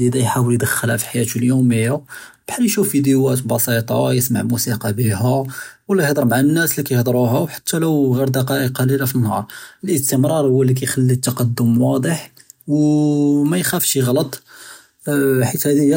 גְ'דִידָה יְחָאוֶול יְדְכְּלַה פִּי חְיַאתוּ אֶלְיוֹמִיָּה בְּחָאל יְשוּף פִידְיוָאת בְּסִיטָה, יִשְׁמַע מוּסִיקָּא בִּיהָ וְלָא יְהְדֶר מַע אֶלְנָאס לִי כַּיְהְדְרוּהָא, וְחַתָּא לוּ עַ'יר דְּקָאיִק קְלִילָה פִּי אֶנְהָאר, אֶלְאִסְתִמְרָאר הֻוָּא לִי כַּיְחַלִּי אֶתְתַּקַּדֻם וָאדֶח, וּוּוּ מָאיְחָאפְשׁ יִעְ'לַט חִית הָאדִי הִיֵּא